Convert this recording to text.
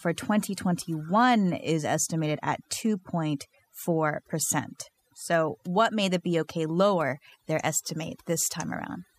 for 2021 is estimated at 2.4%. So, what made the BOK lower their estimate this time around?